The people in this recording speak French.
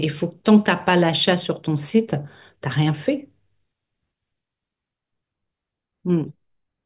il faut que tant que t'as pas l'achat sur ton site, t'as rien fait. Hmm.